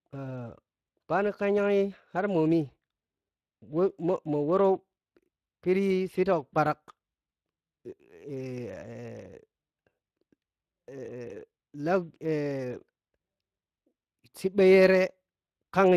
phani kɛnyai har momi wo-mo-mo woro phiɗi sitau ɓarak la siɓayɛrɛ